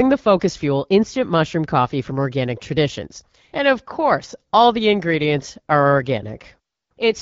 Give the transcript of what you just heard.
the Focus Fuel instant mushroom coffee from Organic Traditions. And of course, all the ingredients are organic. It's